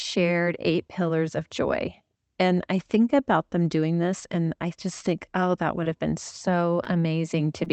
shared eight pillars of joy. And I think about them doing this and I just think, oh, that would have been so amazing to be